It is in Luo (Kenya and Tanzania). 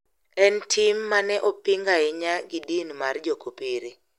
En tim ma ne oping ahinya gi din mar jokopere.